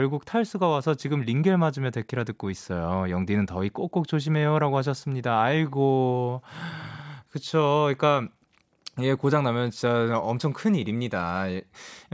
결국 탈수가 와서 지금 링겔 맞으며 데키라 듣고 있어요. 영디는 더위 꼭꼭 조심해요. 라고 하셨습니다. 아이고. 그쵸. 그러니까. 예, 고장 나면 진짜 엄청 큰 일입니다. 예,